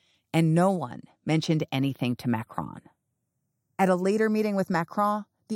And no one mentioned anything to Macron. At a later meeting with Macron, the